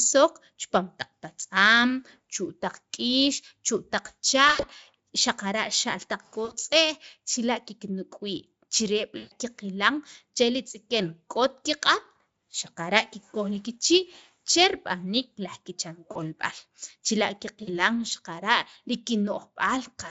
kisook chipaam taq patz'aam, chu' taq k'iix, chu' taq cha'l xaqara' chixa'l taq kotz'e'j chila' kiknuk' wii' chire' qaqilan che k'ot kiq'ab' xaqara' kikoj kichii' che rib'aniik laj kichan k'olb'al, chila' qaqilan xaqara' kino'jb'al qas